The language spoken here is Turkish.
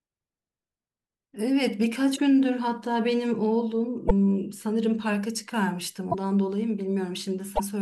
Evet, birkaç gündür hatta benim oğlum ım, sanırım parka çıkarmıştım. Ondan dolayı mı bilmiyorum. Şimdi sen